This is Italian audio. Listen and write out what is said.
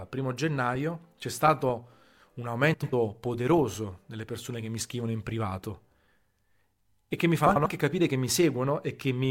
primo gennaio c'è stato un aumento poderoso delle persone che mi scrivono in privato e che mi fanno anche capire che mi seguono e che, mi,